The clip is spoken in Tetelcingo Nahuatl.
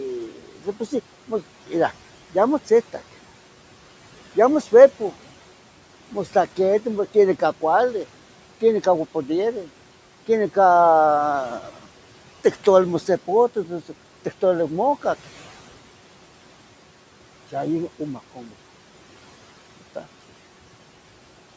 de por si, ira, yah omitzitac, yeh omitzuepo, mostlah queni quet cah cuali, quenih cah oponereh, quenih cah, tictoua mosepohtos noso tictali mocac, xa iohcon motahtzin,